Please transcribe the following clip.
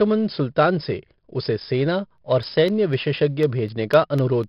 Ottoman सुल्तान से उसे सेना और सैन्य विशेषज्ञ भेजने का अनुरोध